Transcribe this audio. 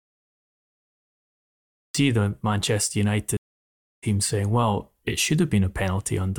see the Manchester United team saying, well, it should have been a penalty under